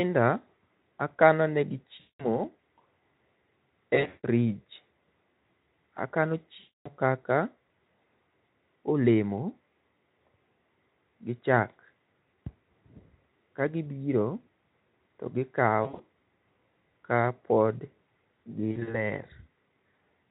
akano ne gi e fridge . Akano kaka olemo gi chak ka gibiro to gikawo kapod gi ler